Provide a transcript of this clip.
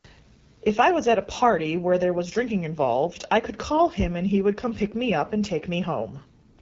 If I was at a party where there was drinking involved, I could call him and he would come pick me up and take me home.